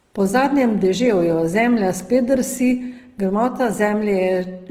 Po zadnjem deževju zemlja spet drsi, gmota zemlje je